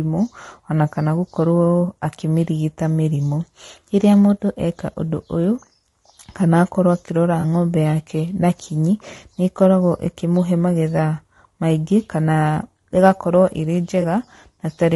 mĩrimũ, onakana gũkorwo akĩmĩrigita mĩrimũ. Rĩrĩa mũndũ eka ũndũ ũyũ, kana akorwo akĩrora ng'ombe yake na kinyi, nĩ ĩkoragwo ĩkĩmũhe magetha maingĩ, kana ĩgakorwo ĩrĩ njega, na ta